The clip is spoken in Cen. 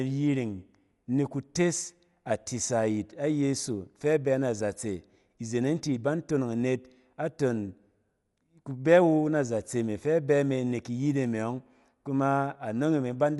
yiring ni kutes atisa yit ayeso fɛ a be a zatse, izen e yɔng ti banug tonong anet aton kuba wu na zatse fɛ a be nek iyire me yɔng, kuna anɔng e me